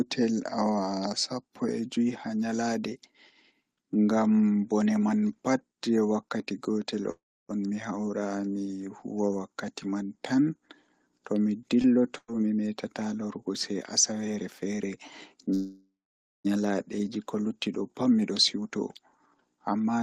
gotel awa sappo e joye haa nyalande ngam bone ngam bone man pat jei wakkati goyel on mi hawra mi huwa wakkati man tan tomi dilloto mi metata lorugo sei asaweere feere nyalandeeji ko lutti do fuu midon siwto amma